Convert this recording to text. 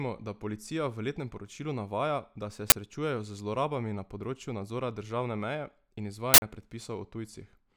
da policija v letnem poročilu navaja, da se srečujejo z zlorabami na področju nadzora državne meje in izvajanja predpisov o tujcih.